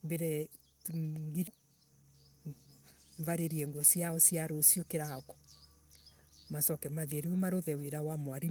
mbire Ngirie Mvaririe nguo ciao cia rucio kirauko. Macoke mathie riu maruthe wira wa mwarimu.